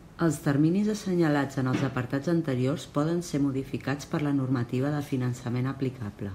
Els terminis assenyalats en els apartats anteriors poden ser modificats per la normativa de finançament aplicable.